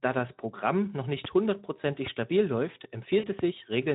Da das Programm noch nicht hundertprozentig stabil läuft, empfiehlt es sich, regelmäßig